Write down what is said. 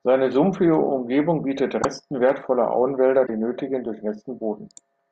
Seine sumpfige Umgebung bietet Resten wertvoller Auenwälder den nötigen durchnässten Boden.